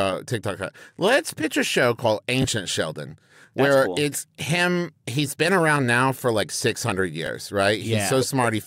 about TikTok. Let's pitch a show called Ancient Sheldon, where cool. it's him. He's been around now for like 600 years, right? Yeah. He's so smart, he